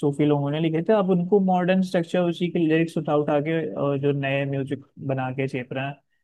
सूफी लोगों ने लिखे थे अब उनको मॉडर्न स्ट्रक्चर उसी के लिरिक्स उठा उठा के और जो नए म्यूजिक बना के छेप रहे हैं